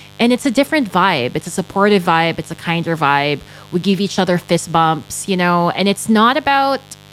And it's a different vibe. It's a supportive vibe. It's a kinder vibe. We give each other fist bumps, you know, and it's not about,